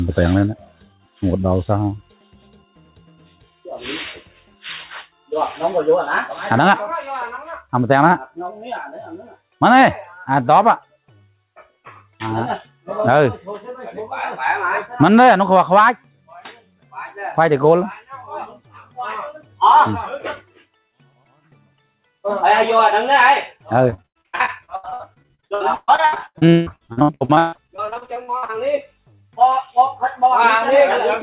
một tèn lên đấy Một đầu sao À nắng ạ À một tèn á Mà này À đóp ạ À Ừ Mình đây nó khóa khoai Khoai thì cô lắm Ừ. vô đừng đó ai. Ừ. Hả? À, vô nóng đói à? Ừ, nóng chùm ơi. Vô nóng chấm hoa hàng đi bỏ bỏ hết bỏ À, đi.